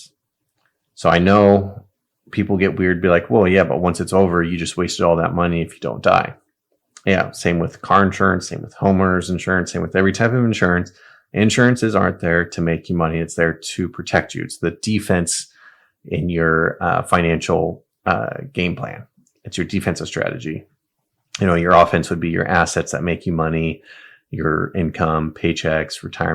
So I know people get weird, be like, well, yeah, but once it's over, you just wasted all that money if you don't die. Yeah, same with car insurance, same with homeowners insurance, same with every type of insurance. Insurances aren't there to make you money, it's there to protect you. It's the defense in your uh, financial uh, game plan, it's your defensive strategy. You know, your offense would be your assets that make you money, your income, paychecks, retirement